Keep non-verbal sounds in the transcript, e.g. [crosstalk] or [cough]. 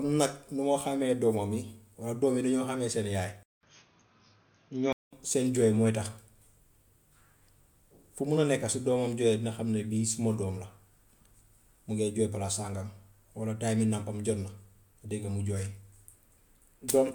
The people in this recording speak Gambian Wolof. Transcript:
comme nag nu moo xàmmee doomam yi, walla doom yi ni ñoo xàmmee seen yaay, ñoom seen jooy mooy tax fu mu mun a nekka su doomam jooyee dina xam ne bii suma doom la, mu ngay jooy palaas sangam, walla time nàmgam jot na nga dégg mu jooy. [noise] Doom